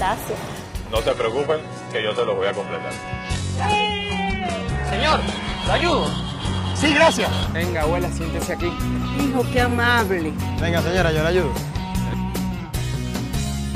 Gracias. No se preocupen, que yo se lo voy a completar. Señor, ¿lo ayudo? Sí, gracias. Venga, abuela, siéntese aquí. Hijo, qué amable. Venga, señora, yo le ayudo.